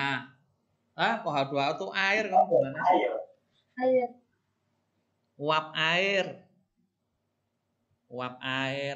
Ya. Ah, kok H2O itu air kamu gimana? Air. Air. Uap air. Uap air,